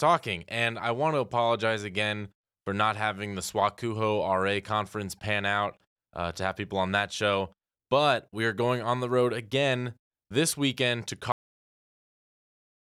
talking. And I want to apologize again for not having the SWACUHO RA conference pan out uh, to have people on that show. But we are going on the road again this weekend to College